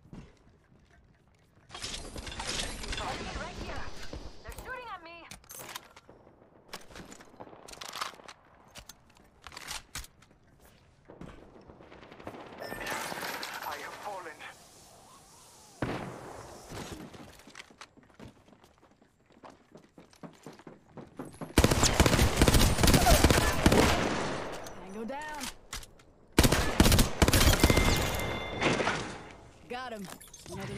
Go down. Got him. Another